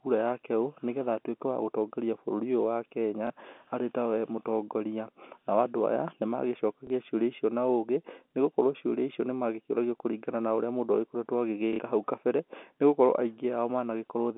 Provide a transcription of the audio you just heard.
kura yake ũũ niu getha atuĩke wa gũtongoria bũrũri ũyũ wa Kenya arĩ ta we mũtongoria. Nao andũ aya nĩ magĩcokagia ciũria icio na ũgĩ, nĩ gũkorwo ciũria icio nĩmagĩkĩũragio kũringana na ũrĩa mũndũ agĩgĩka hau kabere, nĩ gũkorwo aingĩ ao managĩkorwo